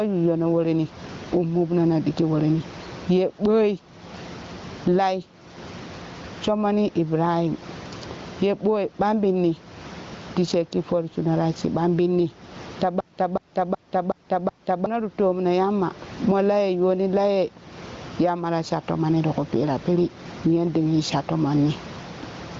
yuyyono worini in muborono ɗigi warini ye ɓoi lai shummoni ibrahim ye ɓoi ɓambinni ti shekki fourshino ta shii ɓanbinni ta gehono ti tom yamma mo laye yoni laye yamma ta sha tomoni ti kuu piira pirii niyon dingin sha tomon ni